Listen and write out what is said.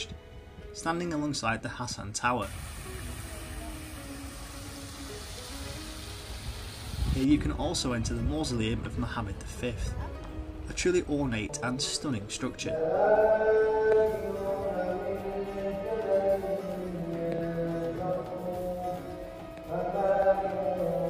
standing alongside the Hassan Tower. Here you can also enter the mausoleum of Muhammad V, a truly ornate and stunning structure.